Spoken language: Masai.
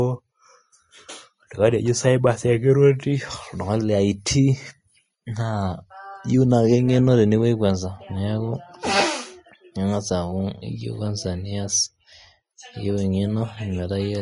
cyber, security oltung'ani lee IT naa eyieu naa eng'eno tenewueji kwanza neeku keyieu kwanza nias eng'eno metaa